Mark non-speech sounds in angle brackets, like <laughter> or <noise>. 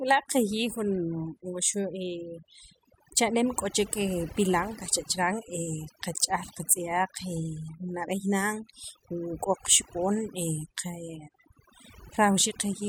b'la' qajiyij jun <hesitation> wuxu' <hesitation> cha'neem k'o chek pilan qajcha' chiran qach'aj li qatz'yaq <hesitation> nab'eey nan wa k'o qaxab'on qe <hesitation> rajawxiik qajayij